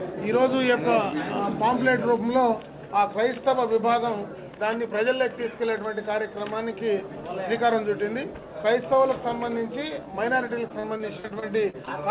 ఈరోజు యొక్క పాంప్లెట్ రూపంలో ఆ క్రైస్తవ విభాగం దాన్ని ప్రజల్లోకి తీసుకెళ్లేటువంటి కార్యక్రమానికి శ్రీకారం చుట్టింది క్రైస్తవులకు సంబంధించి మైనారిటీలకు సంబంధించినటువంటి